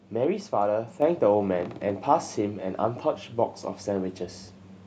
Mary's father thanked the old man and passed him an untouched box of sandwiches